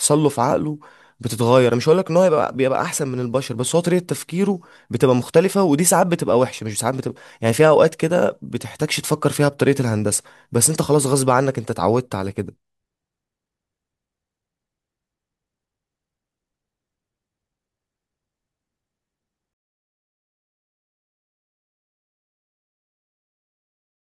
له في عقله بتتغير مش هقول لك ان هو يبقى بيبقى احسن من البشر بس هو طريقه تفكيره بتبقى مختلفه ودي ساعات بتبقى وحشه مش ساعات بتبقى يعني فيها اوقات كده بتحتاجش تفكر فيها بطريقه الهندسه بس انت خلاص غصب عنك انت اتعودت على كده